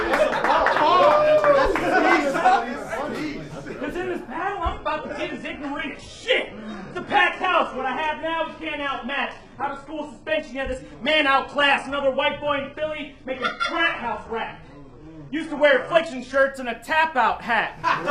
Because in this battle I'm about to get as ignorant as shit. It's a packed house. What I have now, we can't outmatch. I have a school suspension. Yeah, this man outclassed another white boy in Philly making frat house rap. Used to wear affliction shirts and a tap out hat.